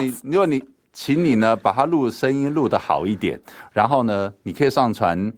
你如果你请你呢，把它录声音录的好一点，然后呢，你可以上传